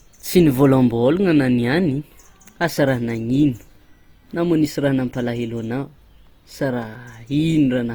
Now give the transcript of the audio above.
Tsy nivôlambôlagna ana niany, asa raha nanino na moa nisy raha nampalaelo ana na ino raha